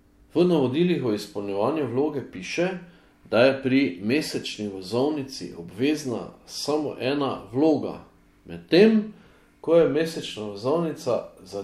V navodilih o izpolnjevanju vloge piše, da je pri mesečni vozovnici obvezna samo ena vloga, medtem ko je mesečna vozovnica za